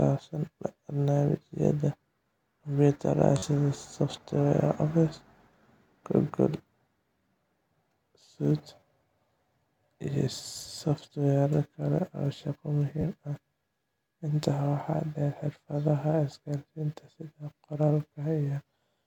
saabsan barnaamijyada kombuyuutarka sida Microsoft Office, Google Suite, iyo software kale oo shaqo muhiim ah. Intaa waxaa dheer, xirfadaha isgaarsiinta, sida qoraalka iyo